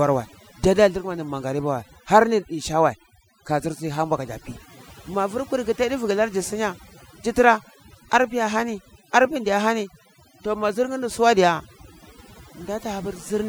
wəi ja diya dirkuma nir mangariba wəi, har nir isha wəi ka zir si ahan bua kaza pi. Ma vur kuri gi thai ɗuvu ki lar za sinya ji tira arpu ya hani arpun diye nhani to ma zirninda suwa diya nda ta hapur zirni